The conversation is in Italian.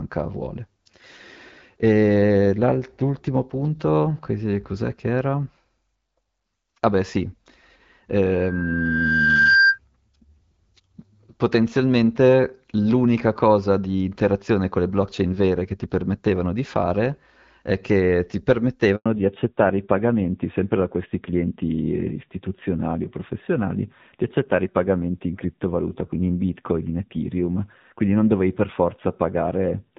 banca vuole. E l'ultimo punto, cos'è che era? Vabbè, ah sì. Ehm potenzialmente l'unica cosa di interazione con le blockchain vere che ti permettevano di fare è che ti permettevano di accettare i pagamenti sempre da questi clienti istituzionali o professionali, di accettare i pagamenti in criptovaluta, quindi in Bitcoin, in Ethereum, quindi non dovevi per forza pagare